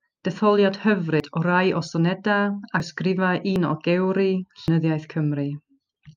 Detholiad hyfryd o rai o sonedau ysgrifau un o gewri llenyddiaeth Cymru.